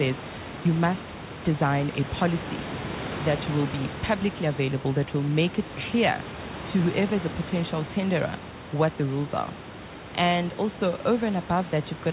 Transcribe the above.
says you must design a policy that will be publicly available that will make it clear to whoever is a potential tenderer what the rules are. And also, over and above that, you've got